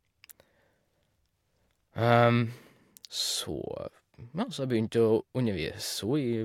så Ja, så jeg begynte å undervise ho i